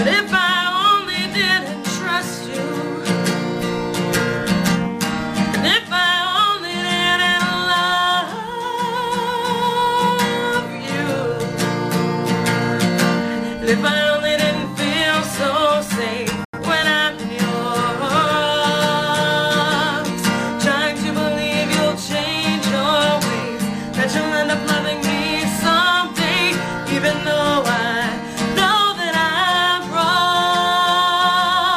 But if I only didn't trust you, and if I only didn't love you, and if I